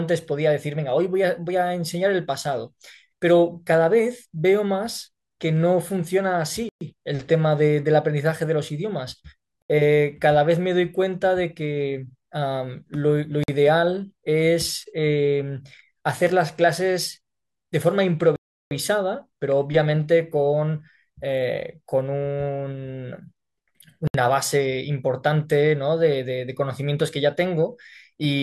antes podía decir, venga, hoy voy a, voy a enseñar el pasado, pero cada vez veo más que no funciona así el tema de- del aprendizaje de los idiomas. Eh, cada vez me doy cuenta de que am, lo, lo ideal es eh, hacer las clases de forma improvisada, pero obviamente con, eh, con un, una base importante, ¿no? de, de- de conocimientos que ya tengo y,